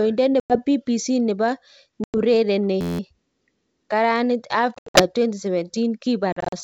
nepo BBC nepo neurereni kkaranit Afrika 2017 kiparasta.